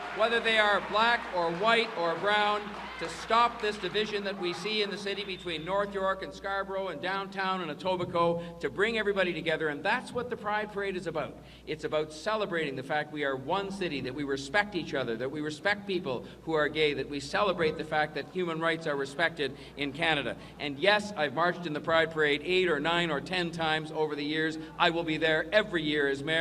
whether they are black or white or brown, to stop this division that we see in the city between North York and Scarborough and downtown and Etobicoke, to bring everybody together. And that's what the Pride Parade is about. It's about celebrating the fact we are one city, that we respect each other, that we respect people who are gay, that we celebrate the fact that human rights are respected in Canada. And yes, I've marched in the Pride Parade eight or nine or ten times over the years. I will be there every year as mayor.